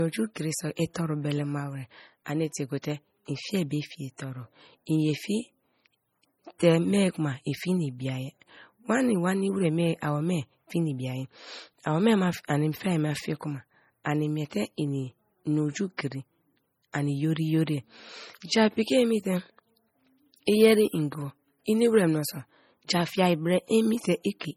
oju kri so itoru belema m ani tie gote en fie be fia tone en ye fie te mie kuma en fie na ibiai fie nibiai awome ma ani fiai ba fie kuma ani miete ini ani oju kri ani yori yori, ja piki emi te iyeri ngboi nimi wer menso ja fiai bra emitevike